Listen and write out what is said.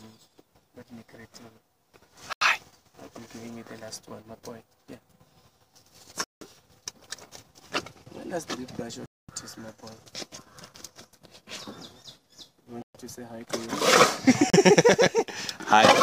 Let me greet him. Hi. I think giving me the last one, my boy. Yeah. When does the lip brush my boy? You want to say hi to you? hi.